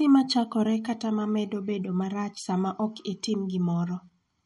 ma chakore kata ma medo bedo marach sama ok itim gimoro.